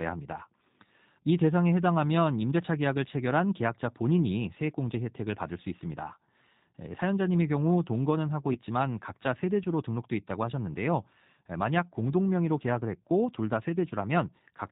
합니다. 이 대상에 해당하면 임대차 계약을 체결한 계약자 본인이 세액공제 혜택을 받을 수 있습니다. 사연자님의 경우 동거는 하고 있지만 각자 세대주로 등록돼 있다고 하셨는데요. 만약 공동 명의로 계약을 했고 둘 다 세대주라면 각자